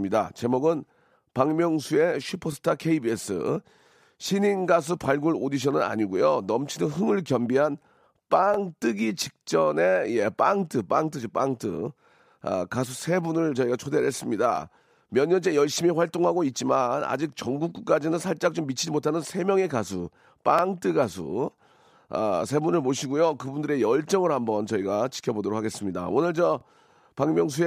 됐습니다. 제목은 박명수의 슈퍼스타 KBS 신인 가수 발굴 오디션은 아니고요. 넘치는 흥을 겸비한 빵 뜨기 직전에 예, 빵뜨, 빵뜨죠, 빵뜨. 아, 가수 세 분을 저희가 초대를 했습니다. 몇 년째 열심히 활동하고 있지만 아직 전국구까지는 살짝 좀 미치지 못하는 세 명의 가수, 빵뜨 가수 아, 세 분을 모시고요. 그분들의 열정을 한번 저희가 지켜보도록 하겠습니다. 오늘 저 박명수의